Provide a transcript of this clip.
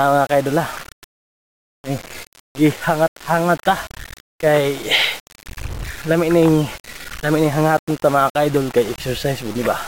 na mga kaidol ah. eh, gihangat hangat ah kay lami ning lami ning hangat ta mga kaidol kay exercise mo di ba